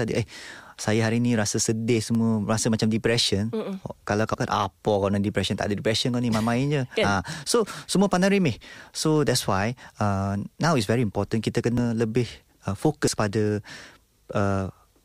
dia eh saya hari ni rasa sedih semua rasa macam depression. Mm-hmm. Kalau kan apa kau nak depression tak ada depression kau ni main-main je. Ha. Uh, so semua pandang remeh. So that's why uh, now is very important kita kena lebih uh, fokus kepada uh,